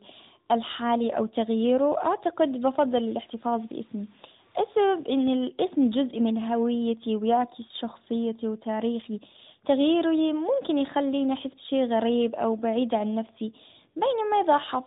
الحالي أو تغييره، أعتقد بفضل الإحتفاظ بإسمي، السبب إن الإسم جزء من هويتي ويعكس شخصيتي وتاريخي، تغييره ممكن يخليني أحس شيء غريب أو بعيد عن نفسي، بينما إذا حافظت